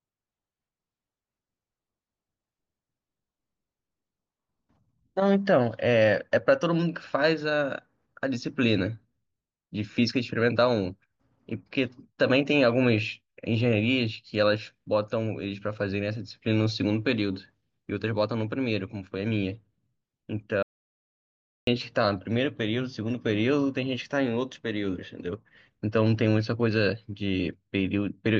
Não, então, é, é para todo mundo que faz a, a disciplina de Física Experimental 1. E porque também tem algumas engenharias que elas botam eles para fazerem essa disciplina no segundo período e outras botam no primeiro, como foi a minha. Então, gente que está no primeiro período, segundo período, tem gente que está em outros períodos, entendeu? Então, não tem muita coisa de período, período,